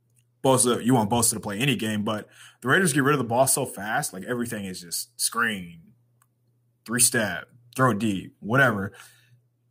Bosa, you want Bosa to play any game, but the Raiders get rid of the ball so fast. Like everything is just screen, three step, throw deep, whatever,